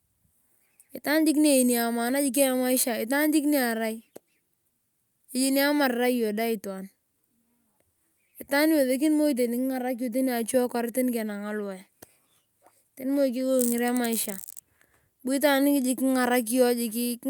Itaan jiik nienyeni amaan jik emaisha itaan jik niarai eyeni irai iyong dae itaan itaani nuresekini moi tani kingarak yong tani ache kwaar teni kenang aluwae teni moi kegagonger emaisha by. itwaan rigirii jik kingaraka